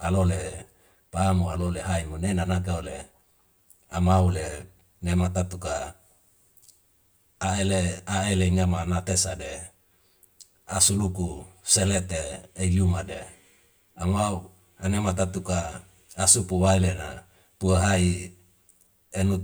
alo le, pamu alo le haimu ne nanaka o'le amau le nema taktuka a'ele niama na tesade asuluku selepte eilu made. Amau anema taktuka asupu wai lena pua hai enu